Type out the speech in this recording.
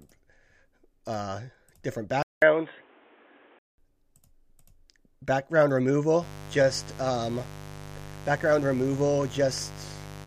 uh, different backgrounds. Background removal, just, um, background removal just